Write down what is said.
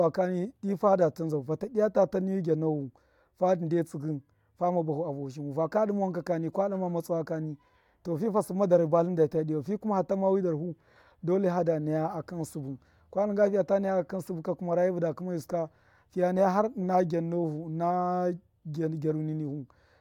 kani dṫ fada tṫnzau fata diya ta tani gyannohu fa dṫ nde tsṫgṫ fame bahu a vushimu faka dṫma wankakani ka ga matsawa kani to fi fa sṫmma darhṫ ba tlṫn da ta diyali fi kuma hatamma wi darhu dole hada naya akṫn sṫbṫ ka dṫnga fiya ta naya akṫn sṫbṫ ka rayi fu da kṫmayu sṫ ka fiya naya har ṫna gyanno hu ṫna gyaruni nihu